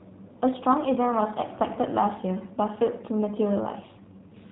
a strong event was expected last year but failed to materialise